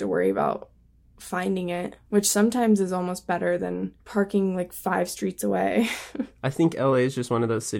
to worry about finding it, which sometimes is almost better than parking like five streets away. I think LA is just one of those